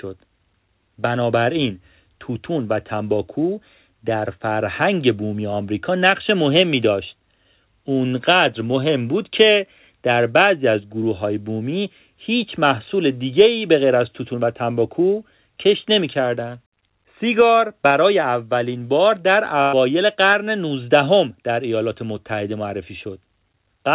بنابراین توتون و تنباکو در فرهنگ بومی آمریکا نقش مهمی داشت اونقدر مهم بود که در بعضی از گروه های بومی هیچ محصول دیگه‌ای به غیر از توتون و تنباکو کش نمیکردند. سیگار برای اولین بار در اوایل قرن 19 در ایالات متحده معرفی شد.